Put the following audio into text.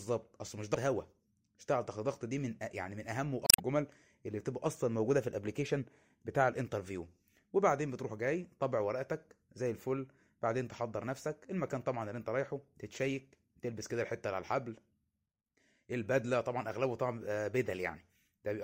بالظبط اصل مش هوا اشتغل تحت ضغط دي من يعني من اهم واخطر الجمل اللي بتبقى اصلا موجوده في الابلكيشن بتاع الانترفيو وبعدين بتروح جاي طبع ورقتك زي الفل بعدين تحضر نفسك المكان طبعا اللي انت رايحه تتشيك تلبس كده الحته اللي على الحبل البدله طبعا اغلبه طبعا بدل يعني ده بيبقى